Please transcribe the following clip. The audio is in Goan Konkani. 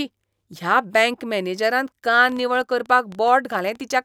ह्या बँक मॅनेजरान कान निवळ करपाक बोट घालें तिच्या